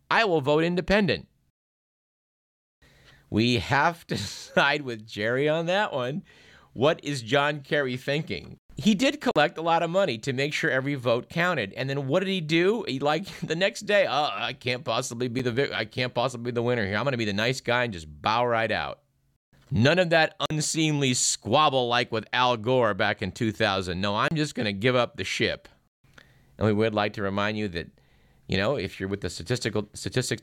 I will vote independent. We have to side with Jerry on that one. What is John Kerry thinking? He did collect a lot of money to make sure every vote counted. And then what did he do? He like the next day, oh, I can't possibly be the I can't possibly be the winner here. I'm going to be the nice guy and just bow right out. None of that unseemly squabble like with Al Gore back in 2000. No, I'm just going to give up the ship. And we would like to remind you that, you know, if you're with the statistical statistics